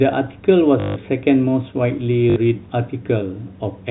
the article was second most widely read article of F